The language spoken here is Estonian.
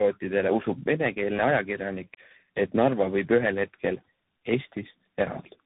patriootidele usub venekeelne ajakirjanik, et Narva võib ühel hetkel Eestist eralduda.